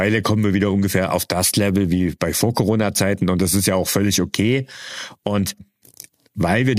kommen wir wieder ungefähr auf das Level wie bei Vor-Corona-Zeiten und das ist ja auch völlig okay. Und weil wir